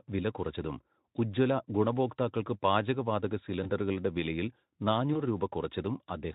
വില കുറച്ചതും ഉജ്ജ്വല ഗുണഭോക്താക്കൾക്ക് പാചകവാതക സിലിൻഡറുകളുടെ വിലയിൽ നാന്നൂറ് രൂപ കുറച്ചതും അദ്ദേഹം